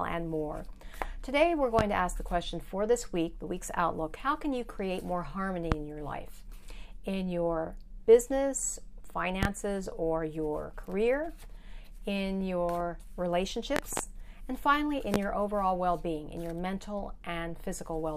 and more. Today, we're going to ask the question for this week, the week's outlook how can you create more harmony in your life, in your business, finances, or your career, in your relationships, and finally, in your overall well being, in your mental and physical well